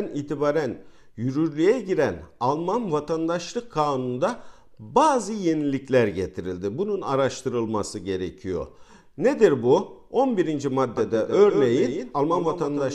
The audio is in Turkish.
itibaren yürürlüğe giren Alman vatandaşlık kanununda bazı yenilikler getirildi. Bunun araştırılması gerekiyor. Nedir bu? 11. maddede örneğin Alman vatandaşlığına